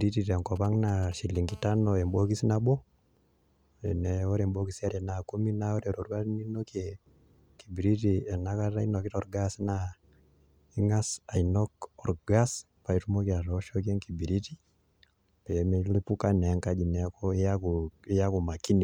te nkop ang' naa shilingi tano ebokiis nabo tee ore ibokisi are naa kumi naa ore iroruat ninokie enkibiriti enkata inokita olgaas naa Inga's ainok orgaas paa itumoki atooshoki enkibiriti pee milipuka enkaji neeku iauku iyaku making